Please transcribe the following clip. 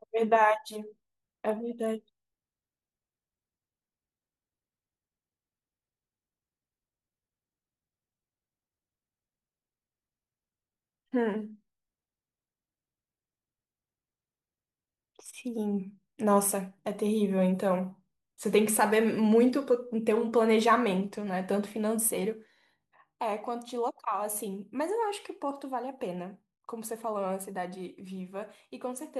é verdade, é verdade. Hum, sim. Nossa, é terrível, então. Você tem que saber muito pl- ter um planejamento, né? Tanto financeiro, é, quanto de local, assim. Mas eu acho que Porto vale a pena. Como você falou, é uma cidade viva e com certeza